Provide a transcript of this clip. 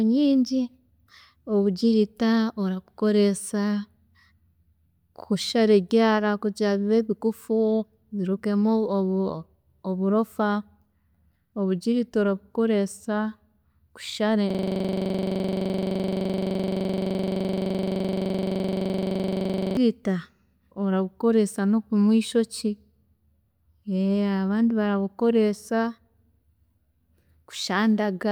nyingi, obujirita orabukozeesa kushara ebyaara kugira ngu bibe bigufu birugemu obu- oburofa, obujirita orabukozeesa kushara obujirita orabukoreesa nokumwa ishokye, abandi barabukozeesa kushandaga,